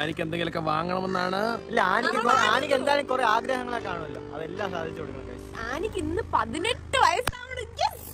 ആനിക്ക് ഒക്കെ വാങ്ങണമെന്നാണ് ഇല്ല ആനിക്ക് ആനിക്ക് എന്തായാലും കുറെ ആഗ്രഹങ്ങളൊക്കെ കാണുമല്ലോ അതെല്ലാം സാധിച്ചു കൊടുക്കണം ആനിക്ക് ഇന്ന് പതിനെട്ട് വയസ്സാണ്